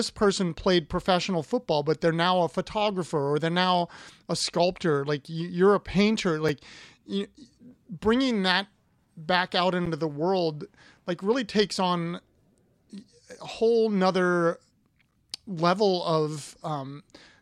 person played professional football, but they're now a photographer or they're now a sculptor. Like you're a painter. Like you, bringing that back out into the world like really takes on a whole nother level of um,